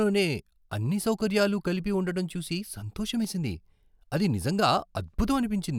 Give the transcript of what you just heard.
ధరలోనే అన్ని సౌకర్యాలు కలిపి ఉండటం చూసి సంతోషమేసింది. అది నిజంగా అద్భుతమనిపించింది!